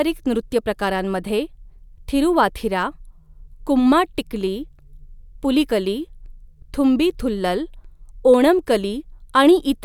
नृत्यप्रकारांमध्ये थिरुवाथिरा, कुम्माट्टिकली, पुलिकली, थुंबी थुल्लल, ओणम कली आणि